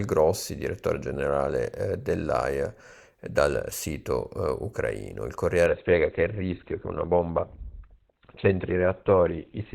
Grossi, direttore generale eh, dell'AIA, dal sito eh, ucraino. Il Corriere spiega che il rischio che una bomba centri reattori, i